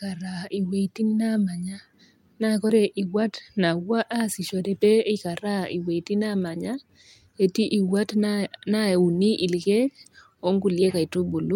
aikaraa iwuetin naamanya, naa ore iwuat napuo aasishore peyie eikaraa iwueitin naamanya, etii iwuat nauni ilkeek, o nkulie kaitubulu